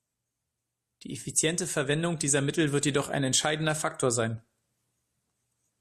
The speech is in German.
Die effiziente Verwendung dieser Mittel wird jedoch ein entscheidender Faktor sein.